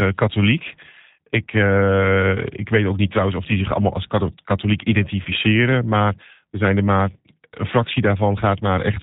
katholiek. Ik, eh, ik weet ook niet trouwens of die zich allemaal als katholiek identificeren. Maar er zijn er maar een fractie daarvan gaat maar echt